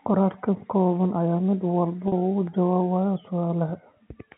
Qoraalkan kooban ayaa mid walba uga jawaabaya su'aalahan.